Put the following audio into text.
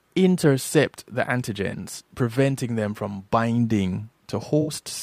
intercept the antigens, preventing them from binding to host